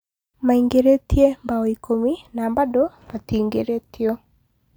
Maĩngĩrĩtie mbao ĩkũmi na bado matiingĩrĩtio.